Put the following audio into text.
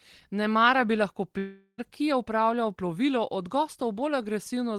Nemara bi lahko ki je upravljal plovilo, od gostov bolj agresivno